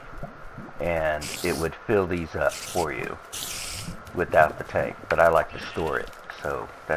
and it would fill these up for you without the tank, but I like to store it so